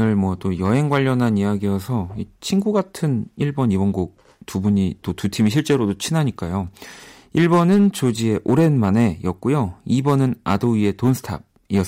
뭐 또 여행 관련한 이야기여서 이 친구 같은 1번, 2번 곡 두 분이 또 두 팀이 실제로도 친하니까요. 1번은 조지의 오랜만에 였고요. 2번은 아도이의 돈스탑